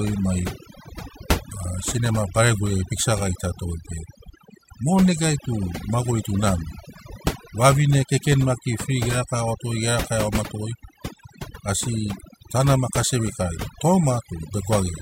mai a sinema baregoriai fiksa ga gitatogoi be mo negai tu maguri tu namo vavine kekeni maki frig e raka iagoto goi ge raka iagomato goi asi tana maki asi evei kararitogoi toma tu be gwagigi